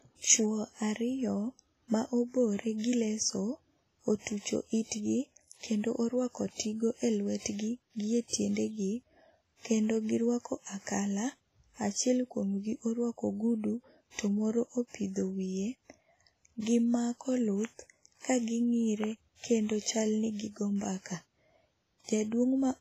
Chwo ariyo ma obore gi leso otucho itgi kendo oruako tigo eluetgi gi etiendegi kendo giruako akala. Achiel kuomgi oruako ogudu to moro opidho wiye. Gimako luth ka ging'ire kendo chal ni gi go mbaka. Jaduong' ma